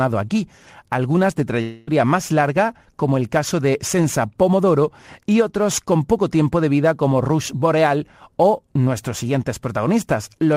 sonado aquí, algunas de trayectoria más larga, como el caso de Sensa Pomodoro, y otros con poco tiempo de vida como Rush Boreal o nuestros siguientes protagonistas, los